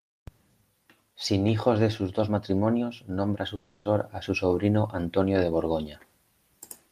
Sin hijos de sus dos matrimonios, nombra sucesor a su sobrino Antonio de Borgoña.